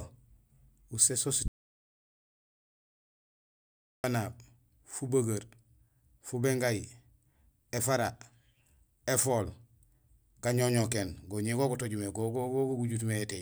usé so sitariya banaab: fubegeer, fubingayu, éfara, éfool, gañoñokéén go ñé go gutooj mé; go go gujuut mé étééy.